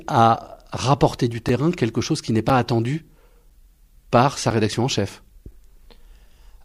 à rapporter du terrain quelque chose qui n'est pas attendu par sa rédaction en chef.